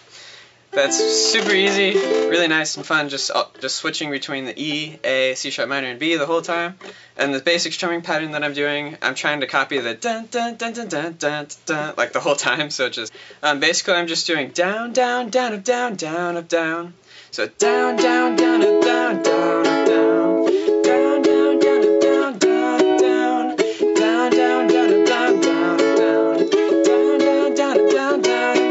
That's super easy, really nice and fun, just uh, just switching between the E, A, C sharp minor, and B the whole time. And the basic strumming pattern that I'm doing, I'm trying to copy the dun dun dun dun dun dun dun like the whole time, so just um, basically I'm just doing down, down, down, up, down, down, up, down. So down, down, down, down, down, down.